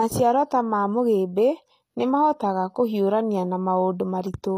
Maciaro ta ma mũgĩmbĩ nĩ mahotaga kũhiũrania na maũndũ maritũ.